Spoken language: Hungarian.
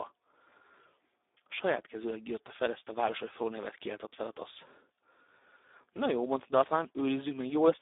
Saját kezüleg írta fel ezt a város vagy falu nevet, kiáltott fel Atosz. Na jó, mondta Dartán, őrizzük meg jól ezt